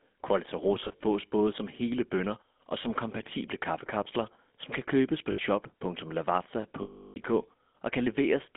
Qualita Rosa fås både som hele bønder og som kompatible kaffekapsler, som kan købes på shop.lavazza.dk og kan leveres